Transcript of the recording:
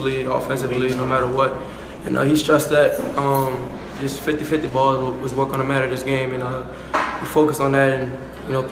offensively, no matter what. And uh, he stressed that um, just 50-50 balls was what going to matter this game. And uh, we focused on that and, you know,